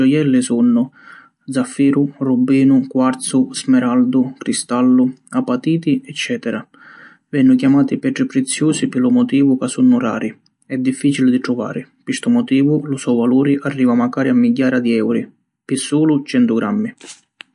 giojelli sunnu: Zaffiru, Rubbinu, Quarzu, Smeraldu, Cristallu, Apatiti eccetera. Vennu chiamati petri priziusi pi lu motivu ca sunnu rari e difficili di truvari pi ‘stu motivu lu so valuri arriva macari a migghiara di euri pi sulu centru grammi.